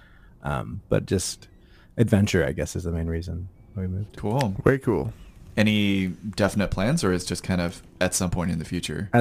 um, but just adventure, I guess, is the main reason we moved. Cool, Very cool. Any definite plans, or it's just kind of at some point in the future? At